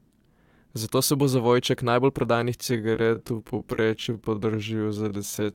Zato se bo zavojček najbolj prodajanih cigaret v povprečju podražil za deset